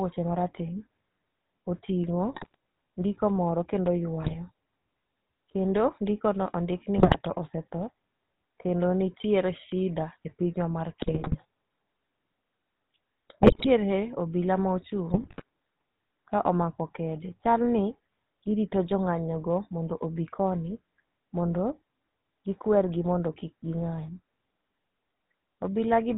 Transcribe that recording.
wuoche marateng' otingo ndiko moro kendo ywayo kendo ndiko no ondik ni ng'ato osetho kendo nitiere sida e pinywa mar kenya. Nitiere obila mochung' ka omako kede chal ni girito jong'anyo go mondo obi koni mondo gikwergi mondo kik ging'any. Obila gi